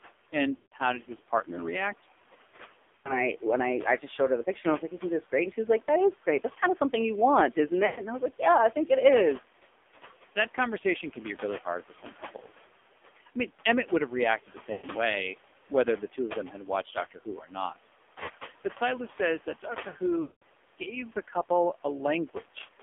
And how did his partner react? I when I I just showed her the picture and I was like, "Isn't this great?" And she was like, "That is great. That's kind of something you want, isn't it?" And I was like, "Yeah, I think it is." That conversation can be really hard for some couples. I mean, Emmet would have reacted the same way whether the two of them had watched Doctor Who or not. But Sylas says that Doctor Who gave the couple a language